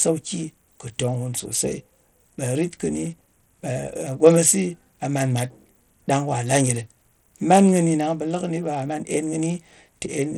sauki kɨ tong nwùn sòsey. Rit kɨni, ɓe gha gomɨsi, gha man mat ɗang kwà la nyɨ ɗɨ. Man kɨni nga pò lɨ kɨni, ɗo gha man en kɨni, tè en